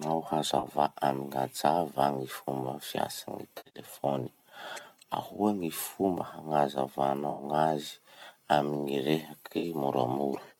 hazavà amin'ajà va ny fomba fiasan'ny telefony. Ahoa gny fomba hagnazavagnao gn'azy amy rehaky moramora.